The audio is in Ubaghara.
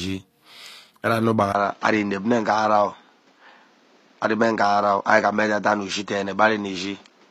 ishi ari ano ugbaghara inep mme ughara ari mme ughara o ari gham edaidan ushi be ari une ishi,